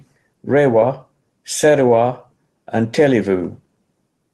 Rewa, Serua and Tailevu.